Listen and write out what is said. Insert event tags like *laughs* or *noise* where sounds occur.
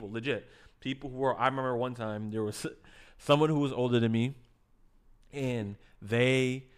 legit people who were. I remember one time there was *laughs* someone who was older than me and they